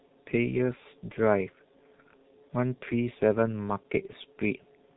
Peirce Drive one three seven Market Street